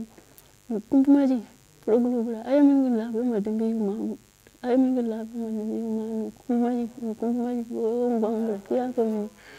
mun kumbimuji, proguro aye mini gɨn lapiya mu dimbiyik, pro guru ayemini gin lapiya, mun kummuro, mun kummoro proguru bila yupe mini,